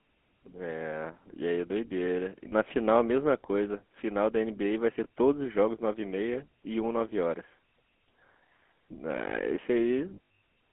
É, e aí é doideira. E na final, a mesma coisa. Final da NBA vai ser todos os jogos nove e meia e um 9 horas. É, Esse aí,